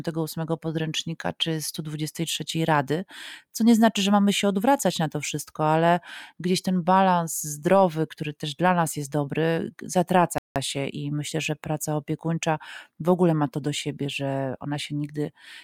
58 podręcznika czy 123 rady, co nie znaczy, że mamy się odwracać na to wszystko, ale gdzieś ten balans zdrowy, który też dla nas jest dobry, zatraca się i myślę, że praca opiekuńcza w ogóle ma to do siebie, że ona się nigdy